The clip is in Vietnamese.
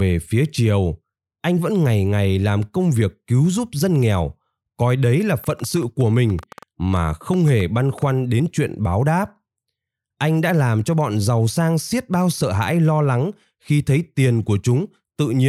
Về phía triều, anh vẫn ngày ngày làm công việc cứu giúp dân nghèo, coi đấy là phận sự của mình mà không hề băn khoăn đến chuyện báo đáp. Anh đã làm cho bọn giàu sang siết bao sợ hãi lo lắng khi thấy tiền của chúng tự nhiên